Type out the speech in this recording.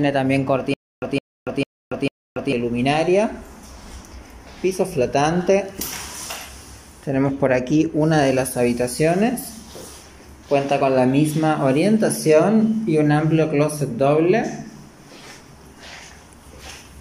Tiene también cortinas que luminaria. Piso flotante. Tenemos por aquí una de las habitaciones. Cuenta con la misma orientación y un amplio closet doble.